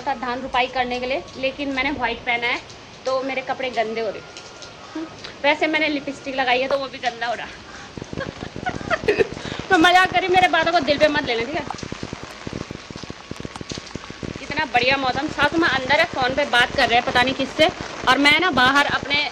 था धान रुपाई करने के लिए लेकिन मैंने व्हाइट पहना है तो मेरे कपड़े गंदे हो रहे वैसे मैंने लिपस्टिक लगाई है तो वो भी गंदा हो रहा तो मजाक करी मेरे बातों को दिल पे मत लेना ठीक है इतना बढ़िया मौसम साथ में अंदर है फ़ोन पे बात कर रहे हैं पता नहीं किससे और मैं ना बाहर अपने